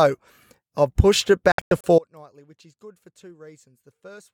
I've pushed it back to fortnightly,